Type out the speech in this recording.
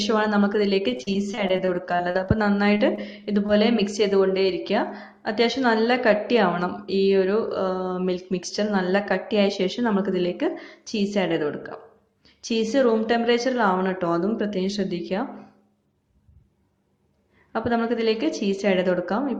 ശേഷമാണ് നമുക്കിതിലേക്ക് cheese add ചെയ്ത് കൊടുക്കാനുള്ളത് അപ്പോൾ നന്നായിട്ട് ഇതുപോലെ മിക്സ് ഇരിക്കുക അത്യാവശ്യം നല്ല കട്ടിയാവണം ഈ ഒരു മിൽക്ക് മിക്സ്ചർ നല്ല കട്ടിയായ ശേഷം നമുക്കിതിലേക്ക് ചീസ് ആഡ് ചെയ്ത് കൊടുക്കാം ചീസ് റൂം ടെമ്പറേച്ചറിലാവണം കേട്ടോ അതും പ്രത്യേകം ശ്രദ്ധിക്കുക അപ്പോൾ നമുക്കിതിലേക്ക് ചീസ് ആഡ് ചെയ്ത് കൊടുക്കാം ഇപ്പോൾ